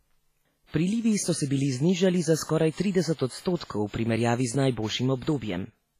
Prilivi so se bili znižali za skoraj trideset odstotkov v primerjavi z najboljšim obdobjem.